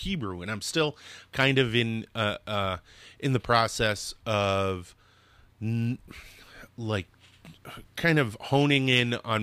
Hebrew, and I'm still kind of in uh, uh, in the process of n- like kind of honing in on